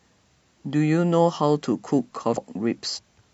do you know how to cook Coffee Pork Ribs